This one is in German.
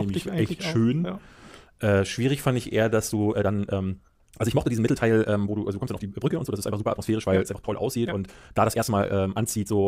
Mocht ich nämlich echt auch, schön. Ja. Äh, schwierig fand ich eher, dass du äh, dann ähm, also ich mochte diesen Mittelteil, ähm, wo du, also du kommst dann auf die Brücke und so, das ist einfach super atmosphärisch, weil ja. es einfach toll aussieht ja. und da das erste Mal ähm, anzieht, so